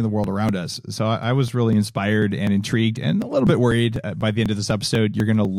in the world around us. So I, I was really inspired and intrigued and a little bit worried uh, by the end of this episode. You're going to